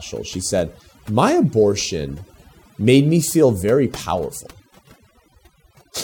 she said, My abortion made me feel very powerful.